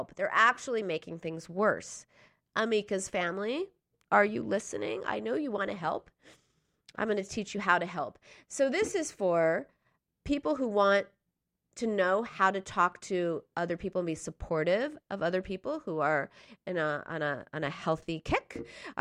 They're actually making things worse. Amika's family, are you listening? I know you want to help. I'm going to teach you how to help. So this is for people who want to know how to talk to other people and be supportive of other people who are in a on a on a healthy kick,